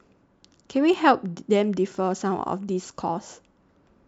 can we help them defer some of these costs